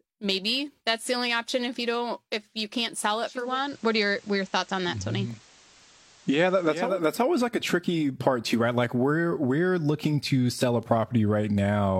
Maybe that's the only option if you don't if you can't sell it for what you want. What are your what are your thoughts on that, Tony? Mm-hmm. Yeah, that, that's always like a tricky part too, right? Like we're we're looking to sell a property right now